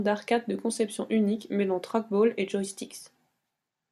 d'arcade de conception unique mêlant trackball et joysticks.